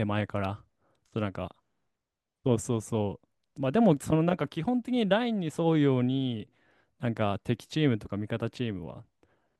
前から。そう、なんか、そうそうそう。まあでも、そのなんか基本的にラインに沿うように、なんか敵チームとか味方チームは、